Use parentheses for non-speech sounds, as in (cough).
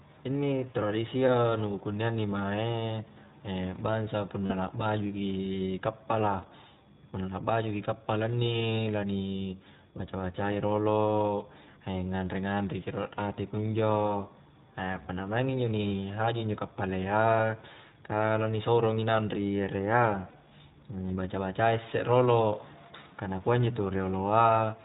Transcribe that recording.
Inni tradisia nu kunnia inni mae (hesitation) bangsa punna lakbaju ki kappala punna lakbaju ki kappala inni, lani baca-bacai rolo (hesitation) nganre-nganre ki rolo rate kunjo (hesitation) punna maing injo ni haju injo kappala iya ka la ni sorongi naung ri erea ni baca-bacai isse rolo ka nakua injo tu rioloa